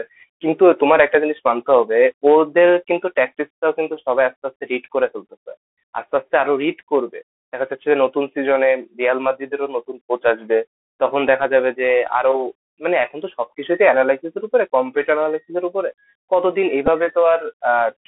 কিন্তু তোমার একটা জিনিস মানতে হবে ওদের কিন্তু ট্যাকটিক্সটাও কিন্তু সবাই আস্তে আস্তে রিড করে ফেলতেছে আস্তে আস্তে আরো রিড করবে দেখা যাচ্ছে যে নতুন সিজনে রিয়াল মাদ্রিদেরও নতুন কোচ আসবে তখন দেখা যাবে যে আরো মানে এখন তো সবকিছুতে অ্যানালাইসিস এর উপরে কম্পিউটার অ্যানালাইসিস এর উপরে কতদিন এইভাবে তো আর